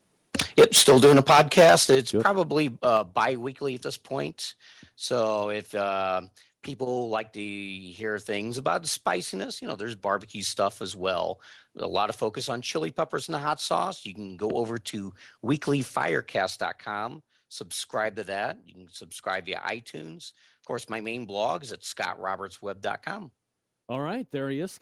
Yep, still doing a podcast. It's Good. probably uh, bi weekly at this point. So if uh, people like to hear things about spiciness. You know, there's barbecue stuff as well. A lot of focus on chili peppers and the hot sauce. You can go over to weeklyfirecast.com, subscribe to that. You can subscribe via iTunes. Of course, my main blog is at scottrobertsweb.com. All right, there he is,